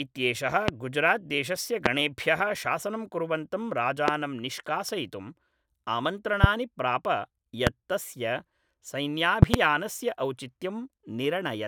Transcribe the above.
इत्येषः गुजरात् देशस्य गणेभ्यः शासनं कुर्वन्तं राजानं निष्कासयितुम् आमन्त्रणानि प्राप यत् तस्य सैन्याभियानस्य औचित्यं निरणयत्